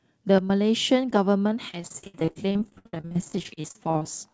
the Malaysian government has said the claim from the message is false